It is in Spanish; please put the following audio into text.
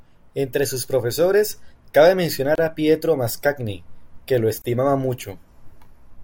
Entre sus profesores cabe mencionar a Pietro Mascagni, que lo estimaba mucho.